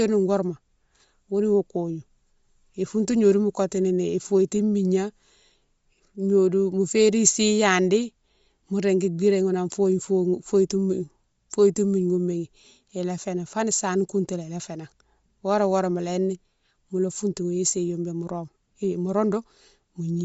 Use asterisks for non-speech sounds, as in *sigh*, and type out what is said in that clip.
férine kourma ghounne iwa kognou ifountou gnodiou mo kotouni ni ifoye toune migna, gnodiou mo férine si yadi mo régui biréghi ghounne a foyine foyine *hesitation* foye toune migni ghoune béghine ila fénan foni sane koutoulan ila fénan horé horé mo léni mola fountou youne sighoune béne mo rome, mo roundou mo gni,